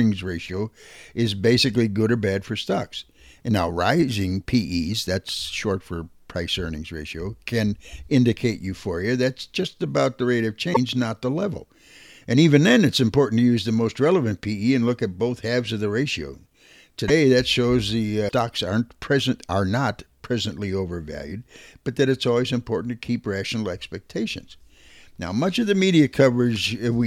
earnings ratio is basically good or bad for stocks. And now, rising PEs, that's short for price earnings ratio, can indicate euphoria. That's just about the rate of change, not the level. And even then, it's important to use the most relevant PE and look at both halves of the ratio. Today, that shows the stocks aren't present are not presently overvalued but that it's always important to keep rational expectations. Now, much of the media coverage we